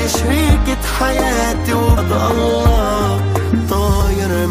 حياتي وبيشهد الله طاير